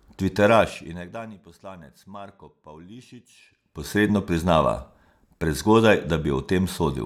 Tviteraš in nekdanji poslanec Marko Pavlišič posredno priznava: 'Prezgodaj, da bi o tem sodil.